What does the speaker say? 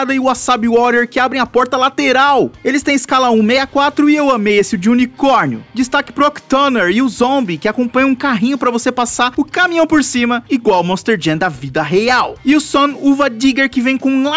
e o Wasabi Warrior que abrem a porta lateral. Eles têm escala 164 e eu amei esse de unicórnio. Destaque pro Octoner e o Zombie que acompanham um carrinho para você passar o caminhão por cima, igual o Monster Jam da vida real. E o Son Uva Digger que vem com um